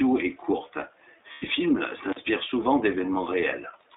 est courte, ses films s'inspirent souvent d'événements réels.